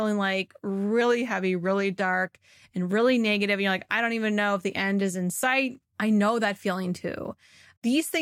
like really heavy, really dark, and really negative, and you're like, I don't even know if the end is in sight, I know that feeling too. These things